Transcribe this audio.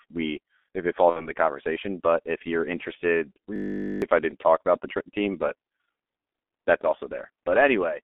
we if it falls the conversation. But if you're interested, reach if I didn't talk about the tr- team, but that's also there. But anyway,